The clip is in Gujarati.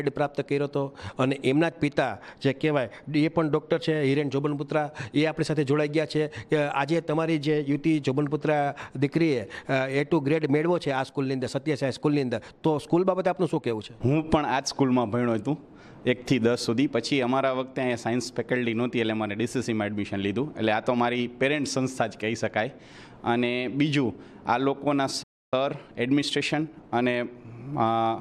પ્રાપ્ત કર્યો હતો અને એમના જ પિતા જે કહેવાય એ પણ ડૉક્ટર છે હિરેન જોબનપુત્રા એ આપણી સાથે જોડાઈ ગયા છે આજે તમારી જે યુતિ જોબનપુત્રા દીકરીએ એ ટુ ગ્રેડ મેળવો છે આ સ્કૂલની અંદર સત્યસાઈ સ્કૂલની અંદર તો સ્કૂલ બાબતે આપનું શું કહેવું છે હું પણ આ જ સ્કૂલમાં ભણ્યો હતું એકથી દસ સુધી પછી અમારા વખતે અહીંયા સાયન્સ ફેકલ્ટી નહોતી એટલે મને ડીસીસીમાં એડમિશન લીધું એટલે આ તો મારી પેરેન્ટ સંસ્થા જ કહી શકાય અને બીજું આ લોકોના સર એડમિનિસ્ટ્રેશન અને